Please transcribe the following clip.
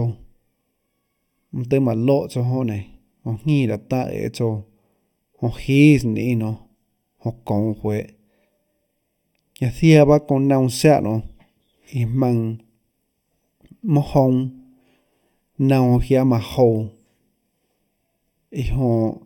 mønâ tøhê mánå lóhã tsouã jonã nénå jonã ñínã laê tanâ æê tsouã jonã jísâ ninê nionê jonã çounå juehå ñanã ziaã pahâ çounã naunã ziáhã nionê iã jmaønã monà jounâ naunã jonã jiáâ manã jounã iã jonã